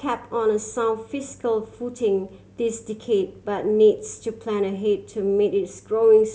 kept on a sound fiscal footing this decade but needs to plan ahead to meet its growing